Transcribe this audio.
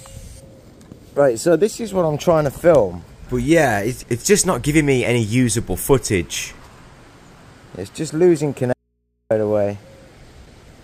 Right, so this is what I'm trying to film. But yeah, it's, it's just not giving me any usable footage. It's just losing connection straight away.